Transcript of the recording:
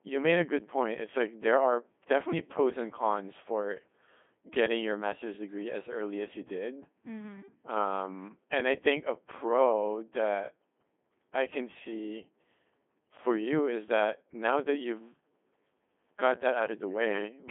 you made a good point. It's like there are definitely pros and cons for getting your master's degree as early as you did. Mm-hmm. Um, and I think a pro that I can see for you is that now that you've got that out of the way